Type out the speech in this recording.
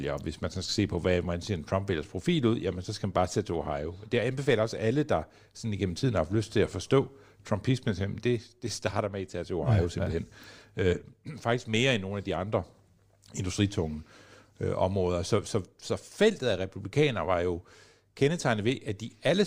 Hvis man så skal se på, hvad, man ser en Trump-vælgers profil ud, jamen så skal man bare sætte Ohio. Det anbefaler også alle, der sådan igennem tiden har haft lyst til at forstå Trumpismen, det, det starter med at tage til Ohio ja, simpelthen. Ja. Øh, faktisk mere end nogle af de andre industritunge øh, områder. Så, så, så feltet af republikaner var jo kendetegnet ved, at de alle